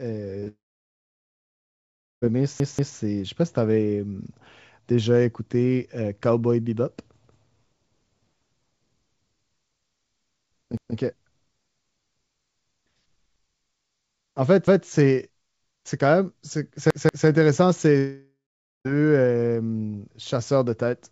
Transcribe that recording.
euh, aimé, c'est, je sais pas si t'avais hum, déjà écouté euh, Cowboy Bebop. Ok. En fait, c'est C'est quand même, c'est c'est intéressant, c'est euh, chasseurs de têtes